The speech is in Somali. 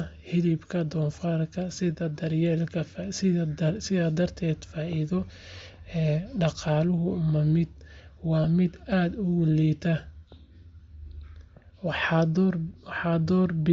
hilibka doofaarka sidaas darteed faa’iidada dhaqaaluhu waa mid aad u xadidan. Waxaan door